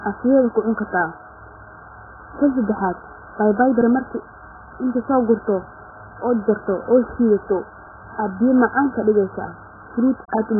aa sidheedha kucuni kartaa. Tan sedaxad babayda marki inti soogurto oo jajarto oo shiidhato aa biya macaan kadigeysa fruit aad